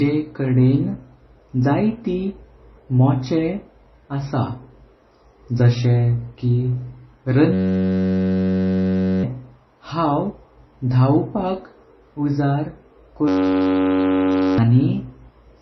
माझेकडेन जायतें मोचे आसां जशें की रनिंग हांव धवपाक उजार आनी